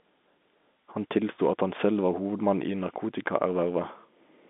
Han tilsto at han selv var hovedmann i narkotikaervervet.